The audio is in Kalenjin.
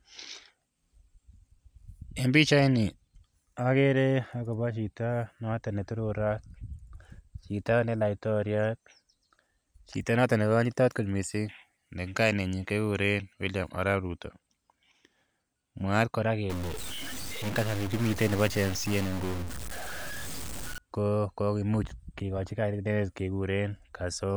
En bichait agere akobo Chito noton ne laiktoriat Chito noton nekanyitenot mising NE kainenyin ko Arab Ruto mwaat koraa Kole en kasari kimiten Nebo gen z kobun ako kakemuch kekuren kasongo